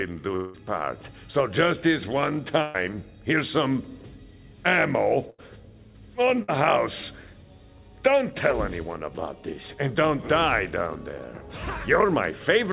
didn't do part. So just this one time, here's some ammo on the house. Don't tell anyone about this, and don't die down there. You're my favorite